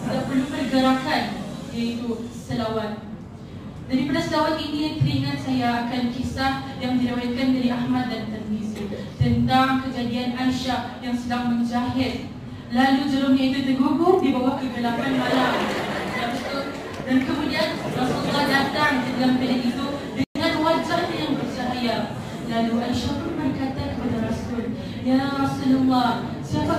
Tidak perlu pergerakan Iaitu selawat Dari Daripada selawat ini yang teringat saya akan kisah Yang dirawatkan dari Ahmad dan Tanbizi Tentang kejadian Aisyah yang sedang menjahit Lalu jerumnya itu tergugur di bawah kegelapan malam Dan kemudian Rasulullah datang di dalam bilik itu Rasulullah Siapakah